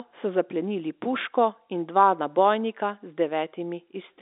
so zaplenili puško in dva nabojnika z devetimi